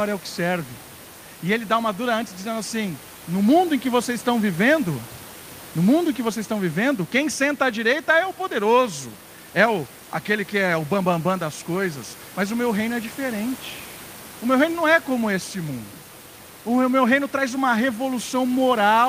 é o que serve. E ele dá uma dura antes dizendo assim: no mundo em que vocês estão vivendo, no mundo em que vocês estão vivendo, quem senta à direita é o poderoso, é o aquele que é o bambambam bam, bam das coisas, mas o meu reino é diferente. O meu reino não é como este mundo. O meu reino traz uma revolução moral.